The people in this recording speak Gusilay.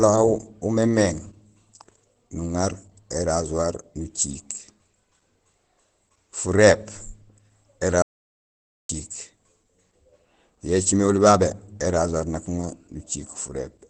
wawu umémééŋ, nuŋar é rasoir nuciik, furéép é fuciik; yo écimé oli babé é rasoir nak uŋar nuciik furéép.